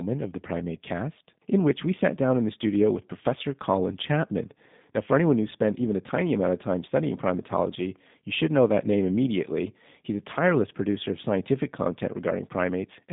of the Primate Cast, in which we sat down in the studio with Professor Colin Chapman. Now, for anyone who spent even a tiny amount of time studying primatology, you should know that name immediately. He's a tireless producer of scientific content regarding primates, and